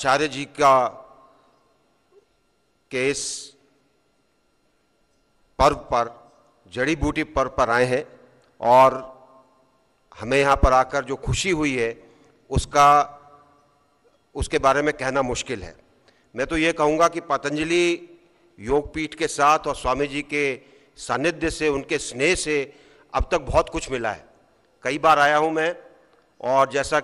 आचार्य जी का केस पर्व पर जड़ी बूटी पर्व पर आए हैं और हमें यहाँ पर आकर जो खुशी हुई है उसका उसके बारे में कहना मुश्किल है मैं तो ये कहूँगा कि पतंजलि योगपीठ के साथ और स्वामी जी के सानिध्य से उनके स्नेह से अब तक बहुत कुछ मिला है कई बार आया हूं मैं और जैसा